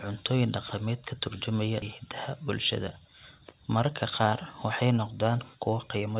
cuntooyin dhaqameed ka tarjumaya iyo hidaha bulshada. Mararka qaar waxay noqdaan kuwo qiimo